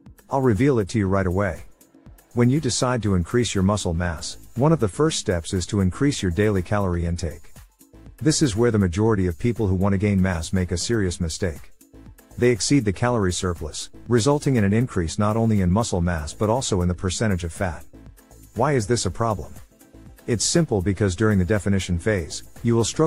I'll reveal it to you right away. When you decide to increase your muscle mass, one of the first steps is to increase your daily calorie intake. This is where the majority of people who want to gain mass make a serious mistake. They exceed the calorie surplus, resulting in an increase not only in muscle mass but also in the percentage of fat. Why is this a problem? It's simple because during the definition phase, you will struggle